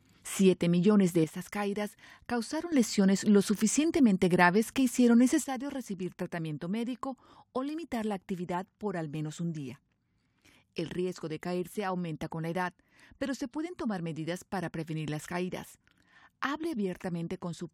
Siete millones de esas caídas causaron lesiones lo suficientemente graves que hicieron necesario recibir tratamiento médico o limitar la actividad por al menos un día. El riesgo de caerse aumenta con la edad, pero se pueden tomar medidas para prevenir las caídas. Hable abiertamente con su